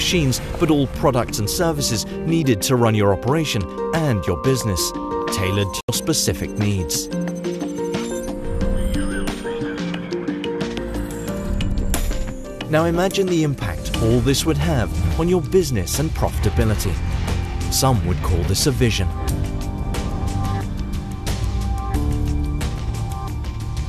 machines, but all products and services needed to run your operation and your business, tailored to your specific needs. Now imagine the impact all this would have on your business and profitability. Some would call this a vision.